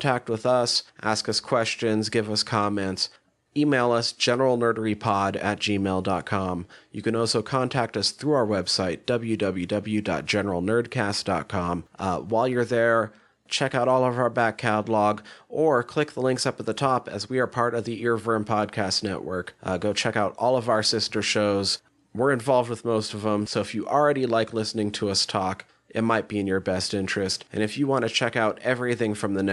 contact with us, ask us questions, give us comments, email us generalnerderypod at gmail.com. You can also contact us through our website, www.generalnerdcast.com. Uh, while you're there, check out all of our back catalog or click the links up at the top as we are part of the earVVyrm Podcast Network. Uh, go check out all of our sister shows we're involved with most of them, so if you already like listening to us talk, it might be in your best interest. And if you want to check out everything from the